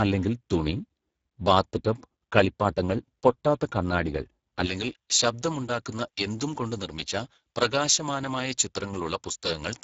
അല്ലെങ്കിൽ തുണി, bath tub കളിപ്പാട്ടങ്ങൾ, പൊട്ടാത്ത കണ്ണാടികൾ അല്ലെങ്കിൽ ശബ്ദമുണ്ടാക്കുന്ന എന്തും കൊണ്ട് നിർമ്മിച്ച പ്രകാശമാനമായ ചിത്രങ്ങളുള്ള പുസ്തകങ്ങൾ